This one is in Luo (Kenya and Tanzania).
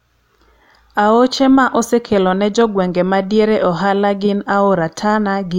Aoche ma osekelo ne jogwenge madiere ohala gin aora Tana gi